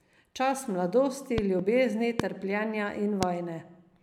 Čas mladosti, ljubezni, trpljenja in vojne.